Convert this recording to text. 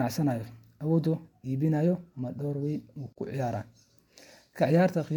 ganacsanayo, awoodda iibsiga ee bulshada, iyo heerka tartanka ee ka jira suuqa. Marka hore, kharashka guud ee dharka lagu helo ayaa door weyn ka ciyaara